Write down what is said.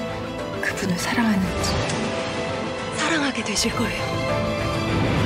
그분을 사랑하는지. 사랑하게 되실 거예요.